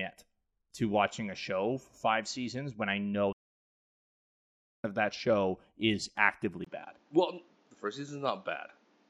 commit to watching a show five seasons when I know of that show is actively bad. Well, the first season's not bad